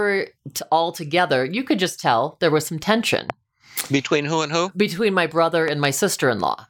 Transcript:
were t- all together, you could just tell there was some tension. Between who and who? Between my brother and my sister in law.